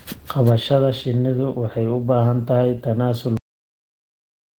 Qabashada shinnidu waxay u baahan tahay tanaasul